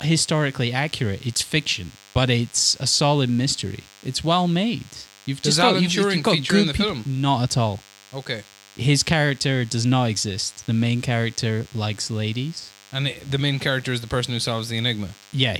historically accurate. It's fiction, but it's a solid mystery. It's well made. You've Does just got, Alan you've, Turing you've got feature in the people. film? Not at all. Okay. His character does not exist. The main character likes ladies, and it, the main character is the person who solves the enigma. Yeah,